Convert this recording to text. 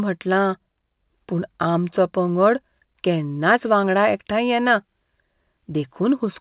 म्हटलां, पूण आमचो पंगड केन्नाच वांगडा एकठांय येना, देखून हुस्को